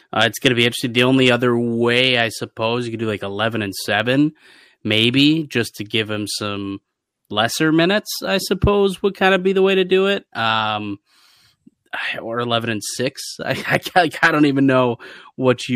uh, it's going to be interesting. The only other way, I suppose, you could do like 11 and 7, maybe just to give him some lesser minutes, I suppose, would kind of be the way to do it. Um, or 11 and 6 I, I, I don't even know what